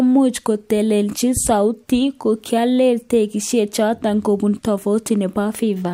komuch kotelelchi soutik chekiolen tiketishe choton kobun toviti nebo fifa.